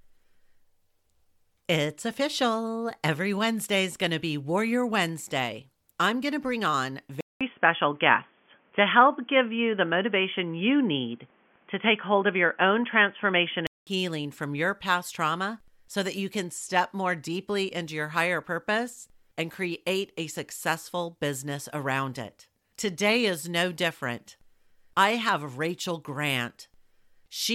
It's official. Every Wednesday is going to be Warrior Wednesday. I'm going to bring on very special guests to help give you the motivation you need to take hold of your own transformation and healing from your past trauma so that you can step more deeply into your higher purpose and create a successful business around it. Today is no different. I have Rachel Grant. She